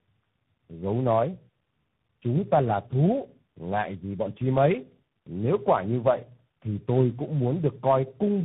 Gấu nói, chúng ta là thú, ngại gì bọn chim ấy. Nếu quả như vậy, thì tôi cũng muốn được coi cung